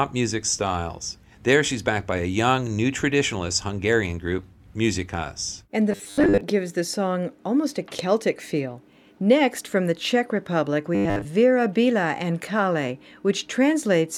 music styles. There, she's backed by a young, new traditionalist Hungarian group, Muzsikas. And the flute gives the song almost a Celtic feel. Next, from the Czech Republic, we have Vera Bila and Kale, which translates